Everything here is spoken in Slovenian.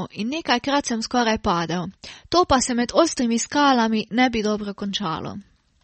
in nekajkrat sem skoraj padel, to pa se med ostrimi skalami ne bi dobro končalo.